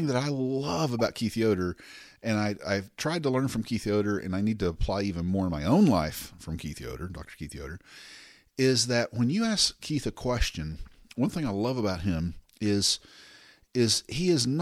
that I love about Keith Yoder and I, have tried to learn from Keith Yoder, and I need to apply even more in my own life from Keith Yoder, Dr. Keith Yoder, is that when you ask Keith a question, one thing I love about him is is he is